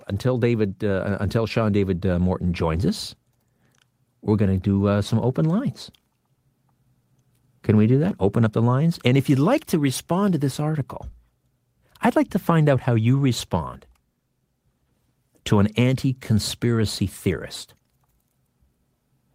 until David, uh, until Sean David uh, Morton joins us, we're going to do uh, some open lines. Can we do that? Open up the lines. And if you'd like to respond to this article, I'd like to find out how you respond to an anti conspiracy theorist.